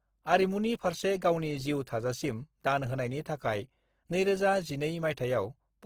आरिमुनि फारसे गावनि जिउ थाजासिम दान होनायनि थाखाय 2012 मायथाइयाव